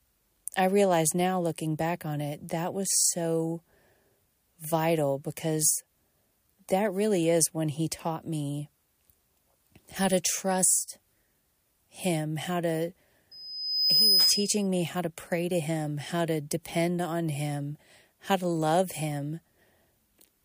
I realize now, looking back on it, that was so vital because that really is when he taught me how to trust him, how to. He was teaching me how to pray to him, how to depend on him, how to love him